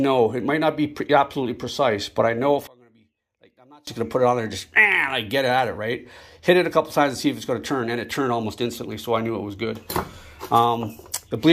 know. It might not be pre absolutely precise, but I know if I'm going to be like, I'm not just going to put it on there and just, and ah, I get at it, right? Hit it a couple times and see if it's going to turn, and it turned almost instantly, so I knew it was good. Um, the